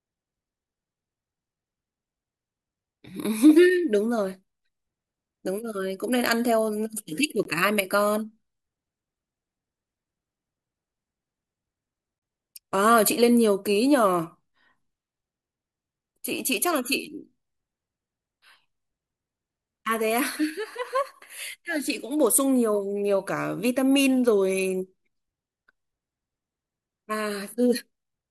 đúng rồi đúng rồi cũng nên ăn theo sở thích của cả hai mẹ con à chị lên nhiều ký nhờ chị chị chắc là chị à thế à chắc là chị cũng bổ sung nhiều nhiều cả vitamin rồi à ừ,